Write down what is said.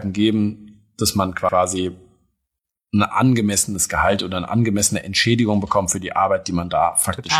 geben, dass man quasi ein angemessenes Gehalt oder eine angemessene Entschädigung bekommt für die Arbeit, die man da faktisch